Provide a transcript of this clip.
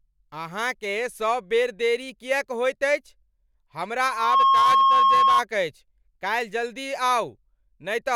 अहाँकेँ सब बेर देरी किएक होइत अछि? हमरा आब काज पर जयबाक अछि! काल्हि जल्दी आउ नहि तँ